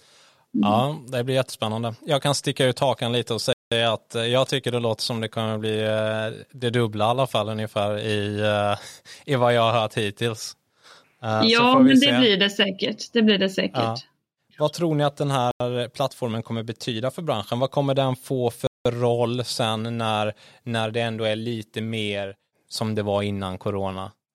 Ja, det blir jättespännande. Jag kan sticka ut hakan lite och säga att eh, jag tycker det låter som det kommer bli eh, det dubbla i alla fall ungefär i, eh, i vad jag har hört hittills. Ja, men det blir det säkert. Det blir det säkert. Ja. Vad tror ni att den här plattformen kommer betyda för branschen? Vad kommer den få för roll sen när, när det ändå är lite mer som det var innan corona?